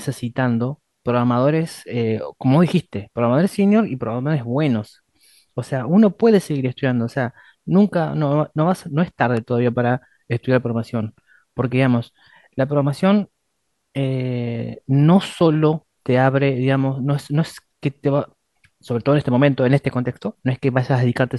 necesitando programadores, eh, como dijiste, programadores senior y programadores buenos. O sea, uno puede seguir estudiando, o sea, nunca, no, no vas, no es tarde todavía para estudiar programación, porque digamos, la programación eh, no solo te abre, digamos, no es, no es que te va, sobre todo en este momento, en este contexto, no es que vayas a dedicarte